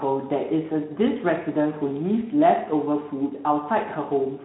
there is this resident who leaves leftover food outside her home